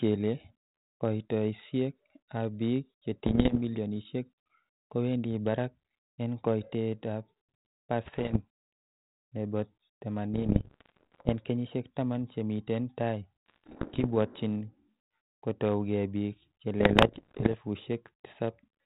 kele koitosiek ab bik che tinye milionisiek kowendi barak en koitet ab parsen nebo themanini, en kenyisiek taman che miten tai, Kibwotyin kotouge bik che lelach elfusiek tisab